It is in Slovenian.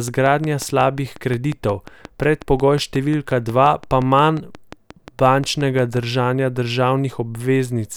razgradnja slabih kreditov, predpogoj številka dva pa manj bančnega držanja državnih obveznic.